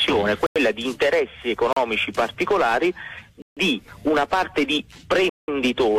direzione, quella di interessi economici particolari di una parte di prenditori,